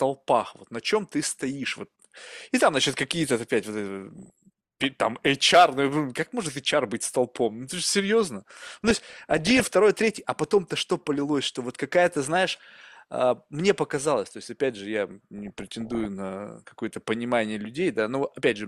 столпах, вот на чем ты стоишь, вот и там, значит, какие-то опять вот там HR, ну, как может HR быть столпом? Ну, ты же серьезно. Ну, то есть один, второй, третий, а потом-то что полилось, что вот какая-то, знаешь, а, мне показалось, то есть, опять же, я не претендую на какое-то понимание людей, да, но, опять же,